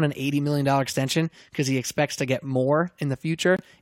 an $80 million extension because he expects to get more in the future.